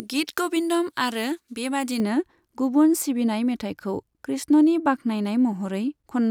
गीत ग'बिन्दम आरो बेबायदिनो गुबुन सिबिनाय मेथाइखौ कृष्णनि बाख्नायनाय महरै